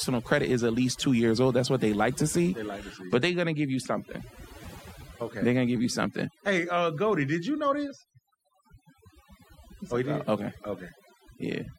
credit is at least two years old. That's what they like to see. They like to see, but they're gonna give you something. Okay, they're gonna give you something. Hey, uh, Goldie, did you know this? Oh, he did. Uh, okay, okay. Yeah.